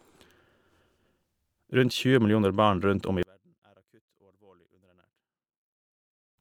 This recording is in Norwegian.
Rundt 20 millioner barn rundt om i verden er akutt og alvorlig underernært.